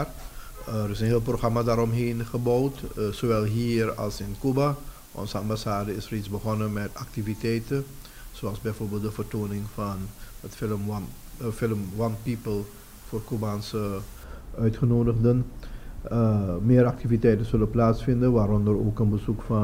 Uh, er is een heel programma daaromheen gebouwd, zowel hier als in Cuba. Onze ambassade is reeds begonnen met activiteiten, zoals bijvoorbeeld de vertoning van het film One, film One People voor Cubaanse uitgenodigden uh, meer activiteiten zullen plaatsvinden, waaronder ook een bezoek van